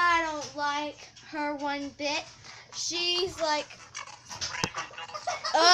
I don't like her one bit. She's like, oh,